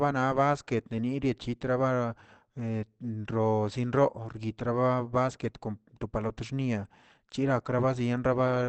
na basquet niniria chitraba sinroo yitrababaa basquet kon to palot xnia chirakrabazi raba